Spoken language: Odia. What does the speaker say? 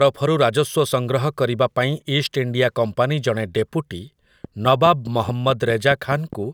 ତରଫରୁ ରାଜସ୍ୱ ସଂଗ୍ରହ କରିବା ପାଇଁ ଇଷ୍ଟ ଇଣ୍ଡିଆ କମ୍ପାନୀ ଜଣେ ଡେପୁଟି ନବାବ ମହମ୍ମଦ ରେଜା ଖାନ୍‌ଙ୍କୁ